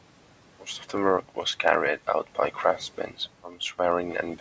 Most of the work was carried out by craftsmen from Schwerin and